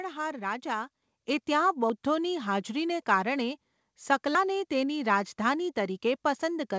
'તારણહાર રાજા' એ ત્યાં બૌદ્ધોની હાજરીને કારણે સકલાને તેની રાજધાની તરીકે પસંદ